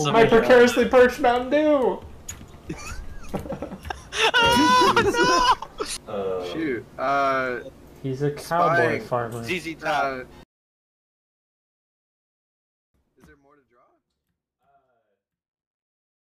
my precariously perched Mountain Dew! oh, no! Uh, Shoot, uh... He's a cowboy spying. farmer. ZZ uh, Top. Uh, is there more to draw? Uh...